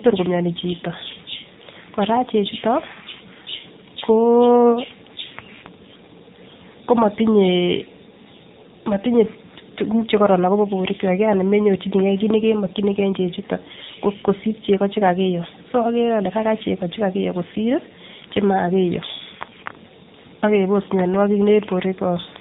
komioni chito. Koraa chechuton koo komotinye motinye tukuk chekoron akobo borwek kyok yani menyorchinigee kit nekemokinigee en chechuton kosir chego chekakiyo so okere ole kaigai chego kosir chekakiyo akebosionwokik en borwek kyok.